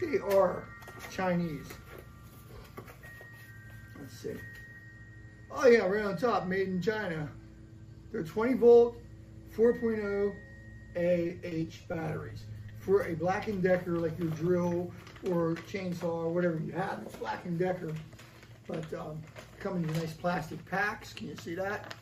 they are Chinese. Let's see. Oh yeah, right on top, made in China. They're 20 volt, 4.0 AH batteries for a Black & Decker, like your drill or chainsaw or whatever you have. It's Black & Decker, but um, coming in nice plastic packs. Can you see that?